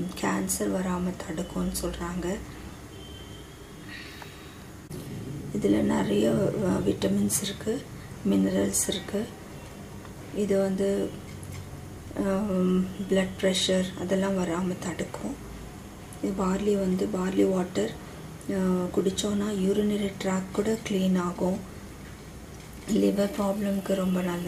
cancer வராமல் தடுக்கும்னு சொல்கிறாங்க இதில் நிறைய விட்டமின்ஸ் இருக்குது மினரல்ஸ் இருக்குது இது வந்து பிளட் ப்ரெஷர் அதெல்லாம் வராமல் தடுக்கும் இது பார்லி வந்து பார்லி வாட்டர் குடித்தோன்னா யூரினரி ட்ராக் கூட க்ளீன் ஆகும் லிவர் ப்ராப்ளம்க்கு ரொம்ப